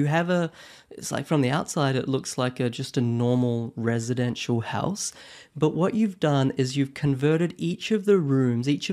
have a it's like from the outside it looks like a just a normal residential house but what you've done is you've converted each of the rooms each